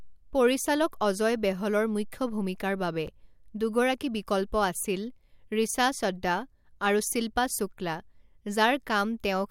পৰিচালক অজয় বেহলৰ মুখ্য ভূমিকাৰ বাবে দুগৰাকী বিকল্প আছিল, ৰিচা চড্ডা আৰু শিল্পা শুক্লা, যাৰ কাম তেওঁ